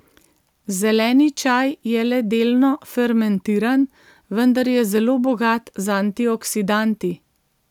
Zeleni čaj je le delno fermentiran, vendar je zelo bogat z antioksidanti.